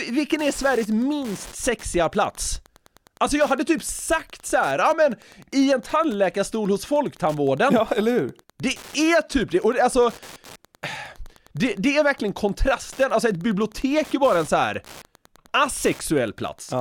vilken är Sveriges minst sexiga plats? Alltså jag hade typ sagt så här, ja men i en tandläkarstol hos Folktandvården. Ja, eller hur? Det är typ det, och det, alltså det, det är verkligen kontrasten, alltså ett bibliotek är bara en så här asexuell plats.